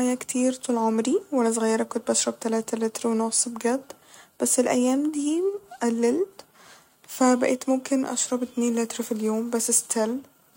مية كتير طول عمري ، وأنا صغيرة كت بشرب تلاتة لتر ونص بجد بس الأيام دي قللت ف بقيت ممكن أشرب اتنين لتر ف اليوم بس ستيل